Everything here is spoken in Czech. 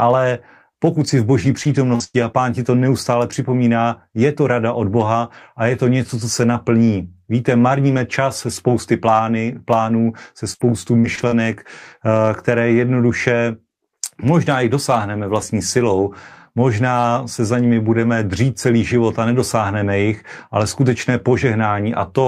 ale pokud si v boží přítomnosti a pán ti to neustále připomíná, je to rada od Boha a je to něco, co se naplní. Víte, marníme čas se spousty plány, plánů, se spoustu myšlenek, eh, které jednoduše možná i dosáhneme vlastní silou, možná se za nimi budeme dřít celý život a nedosáhneme jich, ale skutečné požehnání a to,